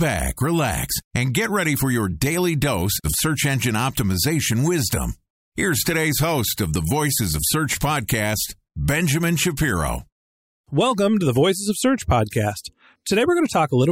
back, relax, and get ready for your daily dose of search engine optimization wisdom. Here's today's host of the Voices of Search podcast, Benjamin Shapiro. Welcome to the Voices of Search podcast. Today we're going to talk a little